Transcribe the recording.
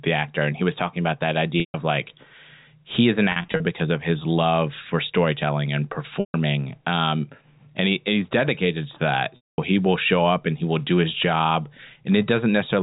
the actor, and he was talking about that idea of like, he is an actor because of his love for storytelling and performing. Um, and he he's dedicated to that. he will show up and he will do his job, and it doesn't necessarily